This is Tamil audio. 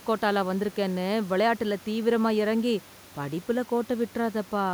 கோட்டால வந்துருக்கேன்னு விளையாட்டுல தீவிரமா எறங்கி, படிப்புல கோட்டை விட்றாதேப்பா.